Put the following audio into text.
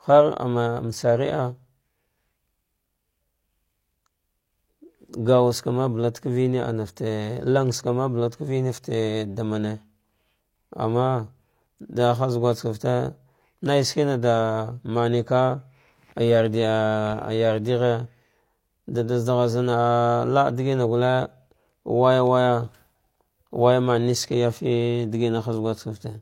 haraman shiria gawa tsama bulwuda ka wune fate damane ama da ahaz gaske fte ah yar ayardighe da da zadar gam la adigina gulle, waya waya waya mame ske yafe digina az guske fte